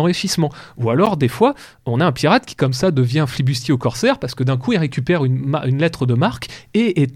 enrichissement. Ou alors, des fois, on a un pirate qui, comme ça, devient flibustier au corsaire parce que d'un coup, il récupère une, lettre de marque et